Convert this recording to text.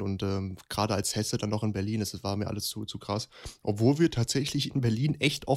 Und ähm, gerade als Hesse dann noch in Berlin, das war mir alles zu, zu krass. Obwohl wir tatsächlich in Berlin echt